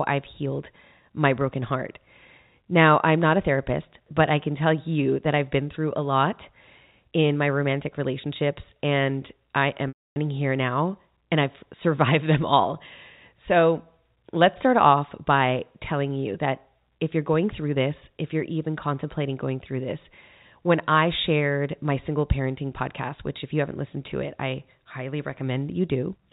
I've healed my broken heart. Now, I'm not a therapist, but I can tell you that I've been through a lot in my romantic relationships, and I am standing here now and I've survived them all. So, let's start off by telling you that if you're going through this, if you're even contemplating going through this, when I shared my single parenting podcast, which if you haven't listened to it, I highly recommend that you do.